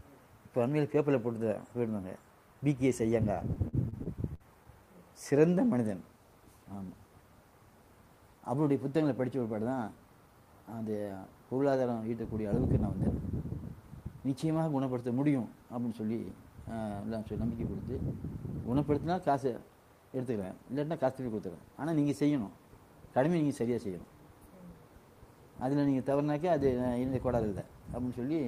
இப்போ அண்மையில் பேப்பரில் போட்டு போயிருந்தாங்க பிகேஎஸ் ஐயங்கா சிறந்த மனிதன் ஆமாம் அவருடைய புத்தகங்களை படித்த ஒரு தான் அது பொருளாதாரம் ஈட்டக்கூடிய அளவுக்கு நான் வந்தேன் நிச்சயமாக குணப்படுத்த முடியும் அப்படின்னு சொல்லி எல்லாம் சொல்லி நம்பிக்கை கொடுத்து குணப்படுத்தினா காசு எடுத்துக்கிறேன் இல்லாட்டினா காசு திருப்பி கொடுத்துக்கிறேன் ஆனால் நீங்கள் செய்யணும் கடமை நீங்கள் சரியாக செய்யணும் அதில் நீங்கள் தவறுனாக்கா அது என்ன கோடாது இல்லை அப்படின்னு சொல்லி